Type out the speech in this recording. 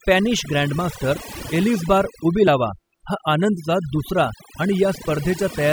Spanish grandmaster Elizbar Ubilava हा आनंदचा दुसरा आणि या स्पर्धेच्या